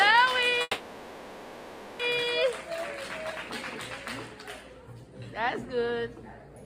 That's good.